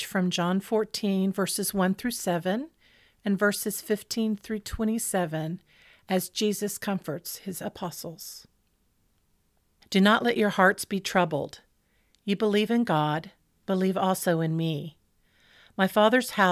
from John 14, verses 1 through 7, and verses 15 through 27, as Jesus comforts his apostles. Do not let your hearts be troubled. You believe in God, believe also in me. My Father's house